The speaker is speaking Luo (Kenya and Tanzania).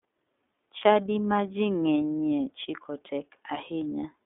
Chadi ma ji ng'enyie chiko tek ahinya.